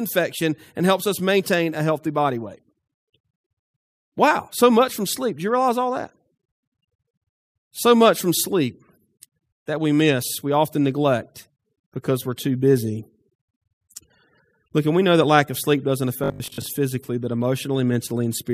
infection and helps us maintain a healthy body weight. Wow, so much from sleep. Do you realize all that? So much from sleep that we miss, we often neglect because we're too busy. Look, and we know that lack of sleep doesn't affect us just physically, but emotionally, mentally, and